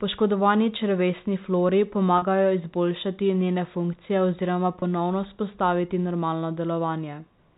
Poškodovani črevesni flori pomagajo izboljšati njene funkcije oziroma ponovno vzpostaviti normalno delovanje.